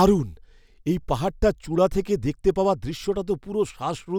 দারুণ! এই পাহাড়টার চূড়া থেকে দেখতে পাওয়া দৃশ্যটা তো পুরো